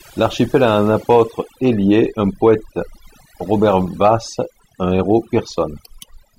L’archipel a un apôtre Hélier, un poëte, Robert Wace, un héros, Pierson.